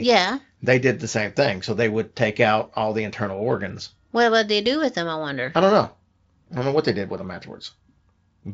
yeah, they did the same thing. So they would take out all the internal organs. What would they do with them? I wonder. I don't know. I don't know what they did with them afterwards,